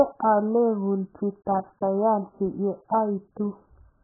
aleku chitab sayansi ye aoitu